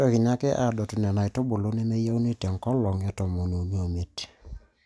Neitokini ake aadotu Nena aitubulu nemeyieuni te nkolong e tomoniuni omiet.